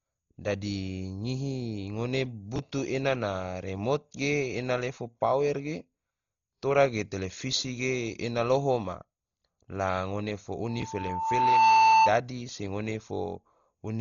dadi ngihi ngone butu ena na remot ge ena lefo pawer ge, tora ge televisi ge ena loho ma la ngone fo uni felem-felem me dadi se ngone fo uni